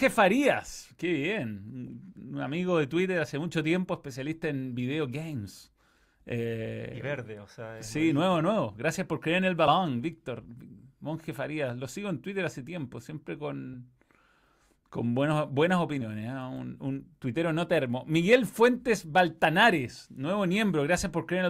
Farías. Qué bien. Un amigo de Twitter hace mucho tiempo, especialista en video games. Eh, y verde, o sea. Sí, nuevo, nuevo. Gracias por creer en el balón, Víctor. Monje Farías. Lo sigo en Twitter hace tiempo, siempre con, con buenas opiniones. ¿eh? Un, un, tuitero no termo. Miguel Fuentes Baltanares, nuevo miembro. Gracias por creer en el